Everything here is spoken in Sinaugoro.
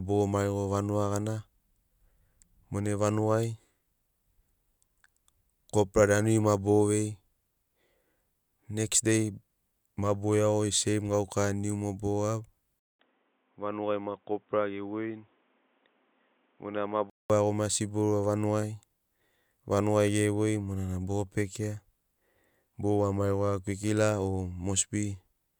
boro marigo vanuga gana monai vanugai kopra danuri ma boro vei next dei bro iago seim gaukara niu ma boro gabi vanugai maki kopra ge voini monana ma boro ura vanugai vanugai gere voi bena boro pekia boro wa marigoa kwikila o mosbi